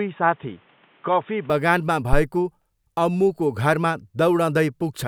दुई साथी कफी बगानमा भएको अम्मुको घरमा दौडदै पुग्छन्।